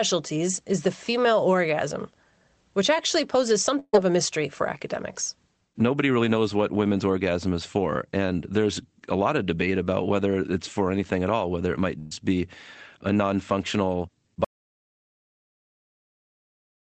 specialties is the female orgasm, which actually poses something of a mystery for academics nobody really knows what women's orgasm is for. And there's a lot of debate about whether it's for anything at all, whether it might just be a non functional